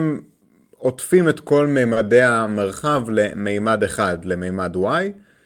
עוטפים את כל מימדי המרחב למימד אחד, למימד Y,